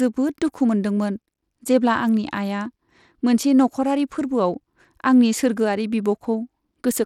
जोबोद दुखु मोन्दोंमोन, जेब्ला आंनि आइया मोनसे नखरारि फोर्बोआव आंनि सोर्गोआरि बिब'खौ